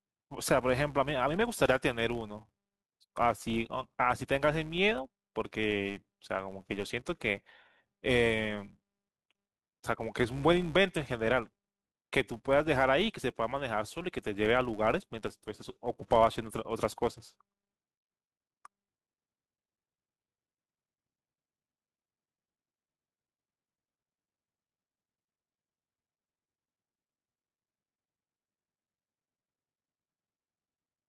o sea, por ejemplo, a mí, a mí me gustaría tener uno. Así, o- así tengas el miedo, porque, o sea, como que yo siento que, eh, o sea, como que es un buen invento en general, que tú puedas dejar ahí, que se pueda manejar solo y que te lleve a lugares mientras tú estés ocupado haciendo otra- otras cosas.